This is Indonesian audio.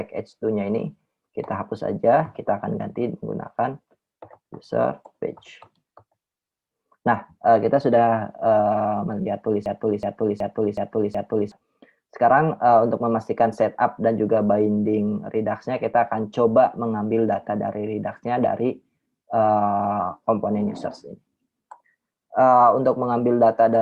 h2-nya ini kita hapus saja, kita akan ganti menggunakan user page. Nah, eh, kita sudah eh, melihat tulisan Sekarang eh, untuk memastikan setup dan juga binding Redux-nya, kita akan coba mengambil data dari Redux-nya dari komponen users ini uh, untuk mengambil data